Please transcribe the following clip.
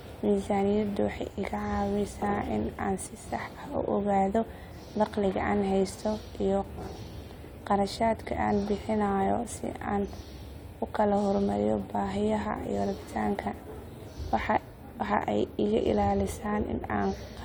Miisaaniyaddu waxay iga caawisaa in aan si sax ah u ogaado dakhliga aan haysto iyo kharashaadka aan bixinayo si aan u kala hormariyo baahiyaha iyo rabitaanka. Waxa ay iga ilaalisaa in aan